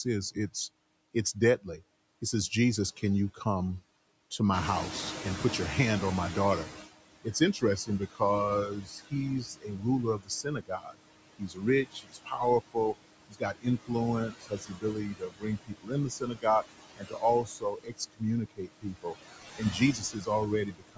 is, it's it's deadly. He says, Jesus, can you come to my house and put your hand on my daughter? It's interesting because he's a ruler of the synagogue. He's rich, he's powerful, he's got influence, has the ability to bring people in the synagogue and to also excommunicate people and Jesus is already becoming